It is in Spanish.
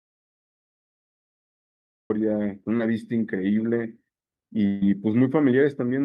majestuosos, historia, una vista increíble y pues muy familiares también,